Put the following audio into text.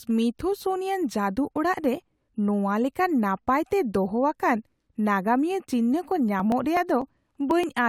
Smithsonian ᱡᱟᱹᱫᱩ ᱚᱲᱟᱜ ᱨᱮ ᱱᱚᱶᱟ ᱞᱮᱠᱟᱱ ᱱᱟᱯᱟᱭ ᱛᱮ ᱫᱚᱦᱚ ᱟᱠᱟᱱ ᱱᱟᱜᱟᱢᱤᱭᱟᱹ ᱪᱤᱱᱦᱟᱹ ᱠᱚ ᱧᱟᱢᱚᱜ ᱨᱮᱭᱟᱜ ᱫᱚ ᱵᱟᱹᱧ